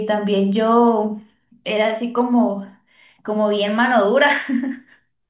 también yo era así como, como bien mano dura.